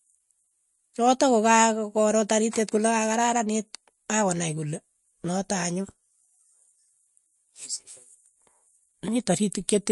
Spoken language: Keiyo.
chotok kokaakoro tariytet kole kakararanit akoi konai notok anyun mii taritik che